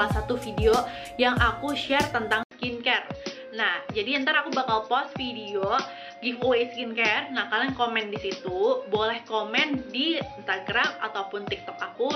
satu video yang aku share tentang skincare. Nah, jadi ntar aku bakal post video giveaway skincare. Nah, kalian komen di situ, boleh komen di Instagram ataupun TikTok aku